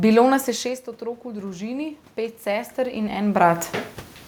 Bilo nas je šest otrok v družini, pet sester in en brat.